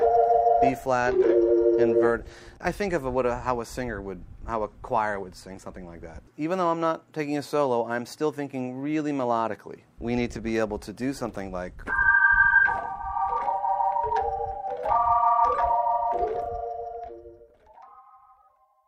B-flat, invert. I think of what a, how a singer would, how a choir would sing, something like that. Even though I'm not taking a solo, I'm still thinking really melodically. We need to be able to do something like...